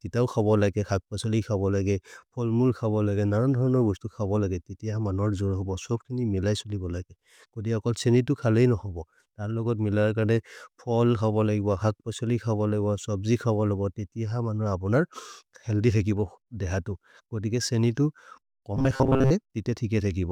तितौ खब। लगे खक् बसलि खब लगे। फोल्मुल् खब लगे नरन् धरन् बुस्तु खब लगे तितिय मनोर् जोरह् होब सोक्तिनि मिलै सोलि बो लगे। कोति अकर् सेनि तु खले हि नहो बो तलोगर् मिलै लगने फोल्मुल् खब लगे खक् बसलि खब लगे सब्जि खब लगे। तितिय मनोर् अपुनर् हेअल्थ्य् थेकि बो कोतिके सेनि तु कमै खब लगे तिते थेके थेकि